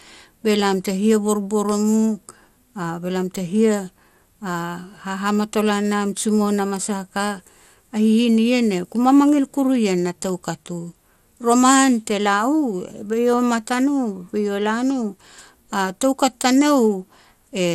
be lam te hia borbor o mu, be lam te hia ha-haha matolan nam, jimou nam a sah a ka. A hihin nien, ku mamagil koru en na toukat u. Roman te la u, be iau e mat a no, be iau e la no, a toukat tanou e